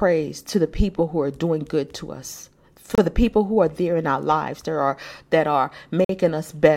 praise to the people who are doing good to us, for the people who are there in our lives that are that are making us better.